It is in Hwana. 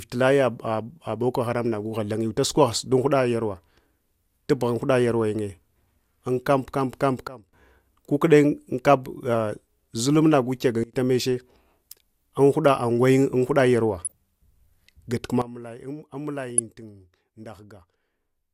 iftilaya book haram nagu huthayita sukuh ɗun huɗa jawa, kubuhun huda yarwa yungye un-kamp kukudayun zulum nagu kaya ghuth ayitornice unhuɗa anguwayin unhuda yarwa unmulai yun daghuga